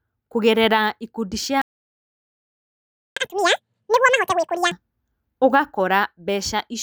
kũgerera ikundi cia atumia nĩguo mahote gwĩkũria. Ũgakora mbeca